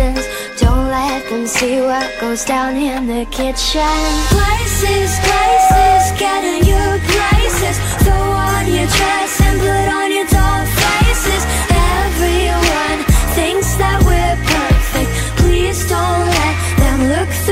Don't let them see what goes down in the kitchen Places, places, get a new places Throw on your dress and put on your doll faces Everyone thinks that we're perfect Please don't let them look